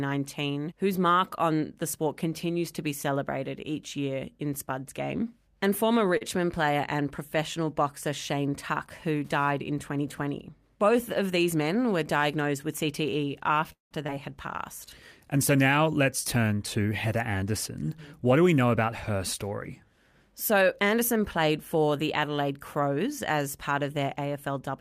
2019, whose mark on the sport continues to be celebrated each year in Spud's game. And former Richmond player and professional boxer Shane Tuck, who died in 2020. Both of these men were diagnosed with CTE after they had passed. And so now let's turn to Heather Anderson. What do we know about her story? So Anderson played for the Adelaide Crows as part of their AFLW